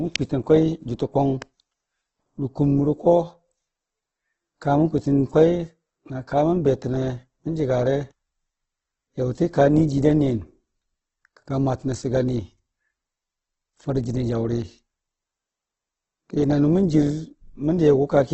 mən kwitən kwai jʊtənkwang rə kuumrə ko kamən kwiitən kwai na kamən betəne mən jəgare yaʊtə ka nuii jiirda niyən kəka mwatəne sək a ni fərə jɨnii jaʊri ki nanʊ mən jɨr mən diya gʊkaki